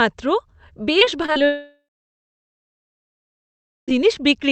এইমাত্র বেশ ভালো জিনিস বিক্রি